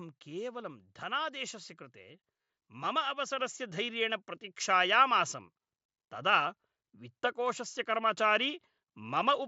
केवलं धनादेशस्य कृते मम अवसरस्य धैर्येण प्रतीक्षायामासम् तदा वित्तकोषस्य कर्मचारी मम